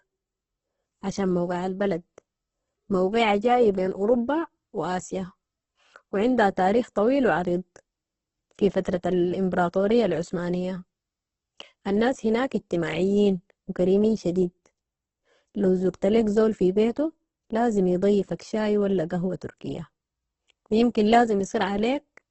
عشان موقع البلد، موقعها جاي بين اوروبا و آسيا و عندها تاريخ طويل وعريض في فترة الامبراطورية العثمانية. الناس هناك اجتماعيين و كريمين شديد، لو زرت ليك زول في بيتو، لازم يضيفك شاي ولا قهوة تركية و يمكن لازم يصر عليك